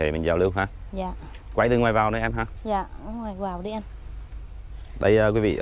hệ mình giao lưu ha dạ quay từ ngoài vào đấy em ha dạ ngoài vào đi anh đây à, quý vị